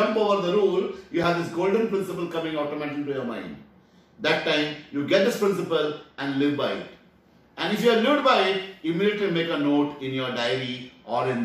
jump over the rule, you have this golden principle coming automatically to your mind. That time you get this principle and live by it. And if you have lived by it, immediately make a note in your diary or in